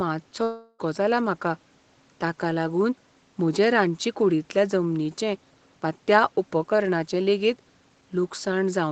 मातसो जाला म्हाका ताका लागून म्हजे रांदचेकूडींतल्या जमनीचें वा त्या उपकरणाचें लेगीत लुकसाण जावं